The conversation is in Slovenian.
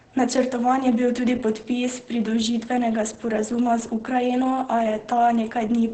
Načrtovan je bil tudi podpis pridružitvenega sporazuma z Ukrajino, a je ta nekaj dni